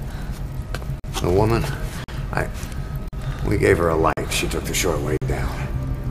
The woman? I... We gave her a light. She took the short way down.